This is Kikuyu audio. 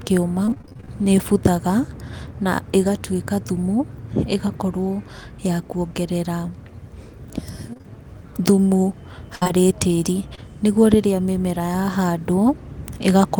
ĩkĩuma nĩ ĩbũthaga na ĩgatũĩka thumu ĩgakorwo ya kũongerera thumu harĩ tĩiri nĩgũo rĩrĩa mĩmera yahandwo ĩgakorwo